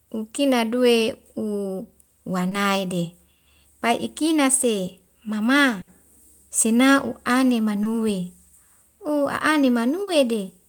Ukina duwe u wanai de pai ikina se mama sina u'ane manue o a'ane manuwe de